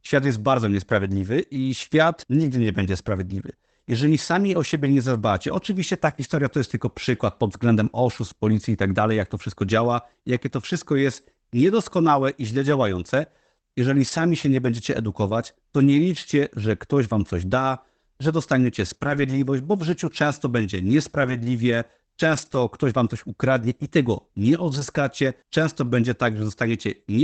Świat jest bardzo niesprawiedliwy i świat nigdy nie będzie sprawiedliwy jeżeli sami o siebie nie zadbacie, oczywiście ta historia to jest tylko przykład pod względem oszustw, policji i tak dalej, jak to wszystko działa, jakie to wszystko jest niedoskonałe i źle działające. Jeżeli sami się nie będziecie edukować, to nie liczcie, że ktoś wam coś da, że dostaniecie sprawiedliwość, bo w życiu często będzie niesprawiedliwie, często ktoś wam coś ukradnie i tego nie odzyskacie. Często będzie tak, że zostaniecie